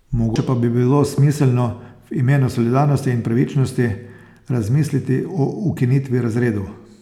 Mogoče pa bi bilo smiselno, v imenu solidarnosti in pravičnosti, razmisliti o ukinitvi razredov.